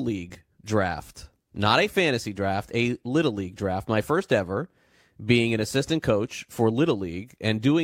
league draft, not a fantasy draft, a little league draft, my first ever being an assistant coach for Little League and doing